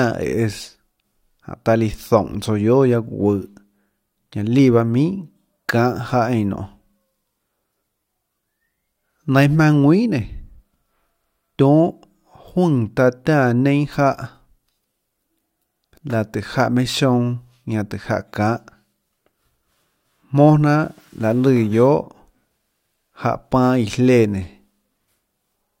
tiánã æês, jánhã taã líã zoúnhå tsouã guiohàs guianâ guøhå ñanã líã paâ minhà çanhâ jáhã eínã nionê, nainhå maønã ðuinhà nénå tionhâ juønè taã tiánã neinâ jáhã laã tùhå jáhã meinhâ sionâ, ñanã tùh jáhã çanhâ, jmóà jnanà liaê lùã guiohà jáhã panâ iã jléã nénå